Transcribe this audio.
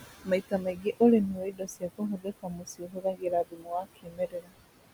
Maita maingĩ ũrĩmi wa indo cia kũhũthĩka muciĩ ũhũthagĩra thumu wa kĩmerera